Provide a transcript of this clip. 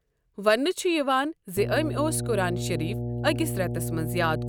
وننہٕ چھ یوان زٕ أمؠ اوس قُرآن شٔریٖف أکِس رؠتس مَنٛز یاد